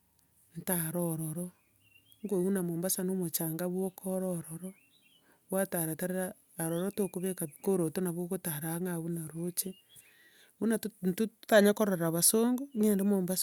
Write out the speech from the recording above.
ntare ororo, nkoigwa mombasa na omochanga bwoka oro ororo, kwatara tara arororo togobeka bikoroto nabo ogotara aang'e abwo na roche, buna to- ntwo- ntotanya korora basongo, ng'ende mombasa